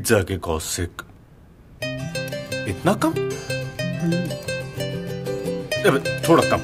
pizza के cost से इतना कम थोड़ा कम